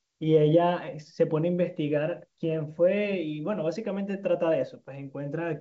y ella eh, se pone a investigar quién fue y bueno, básicamente trata de eso, pues encuentra a